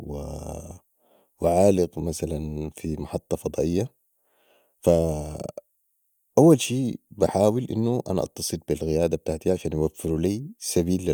وعالق مثلاً في محطة فضائية ف اول شي بحاول انو أنا اتصل بي القيادة بتاعتي عشان يوفرو لي سبيل